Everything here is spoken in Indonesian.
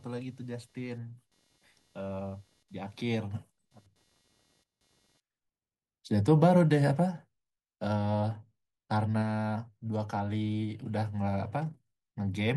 lagi tuh Justin eh, di akhir. Sudah itu baru deh apa eh, karena dua kali udah nge apa ngegame